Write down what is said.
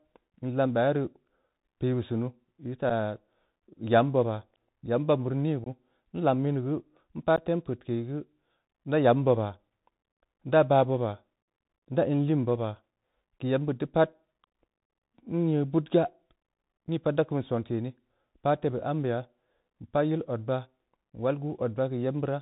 in lambe ya ye rii, pii beu sunu, ii teu taa yam boba, yam bobnbe rii ni guu? Nlam in ya geu, npah tem peudke ya geu, nda yam bobaa, ndaa baah bobaa. nda iliin bobaa, keu yebm beud dii pat, nyeu bud gaa. nii pat da kum sonke neh. npah tebeu ambe yaa, npah yil od baa, nwal guu odba keu yebm beuraa,